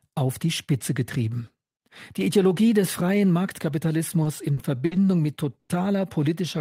auf die Spitze getrieben. Die Ideologie des freien Marktkapitalismus in Verbindung mit totaler politischer